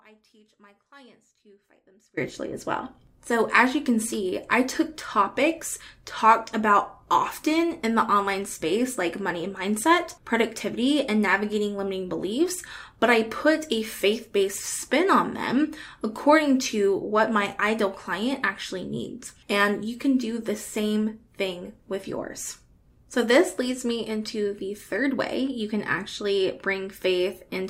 spiritually as well. So, as you can see, I took topics, talked about often in the online space, like money mindset, productivity, and navigating limiting beliefs, but I put a faith based spin on them according to what my ideal client actually needs. And you can do the same thing with yours. So, this leads me into the third way you can actually bring faith into